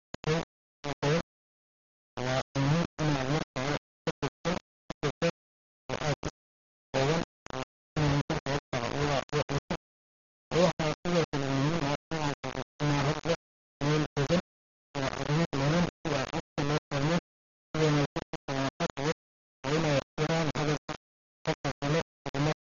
si dhow u aqoon, waa muhiim in aad marka hore iska sheegto oo aad si kooban u tilmaanto sababta aad u waceyso. Waxaa sidoo kale muhiim ah in la hadlo meel deggan oo aan buuq lahayn, si codka loo fahmo si wanaagsan. Intaa waxaa dheer, waa in la ixtiraamaa hadalka qofka kale, lagana